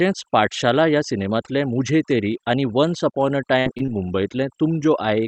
तशेंच पाठशाला ह्या सिनेमांतलें मुझे तेरी आनी once upon a time in मुंबईतलें तुम जो आये